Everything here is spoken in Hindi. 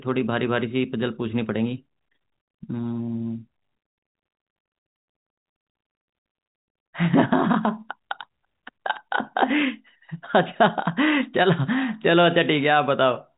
थोड़ी भारी भारी सी पजल पूछनी पड़ेंगी हम्म, अच्छा चलो चलो अच्छा ठीक है आप बताओ